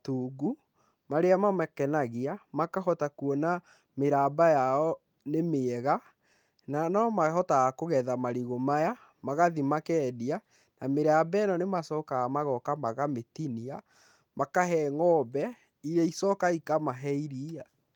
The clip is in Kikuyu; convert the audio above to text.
matungu marĩa makenagia, makahota kuona mĩramba yao nĩ mĩega na no mahotaga kũgetha marigũ maya, magathiĩ makendia na mĩramba ĩno nĩ macokaga magoka makamĩtinia makahe ng'ombe iria icokaga ikamahe iria.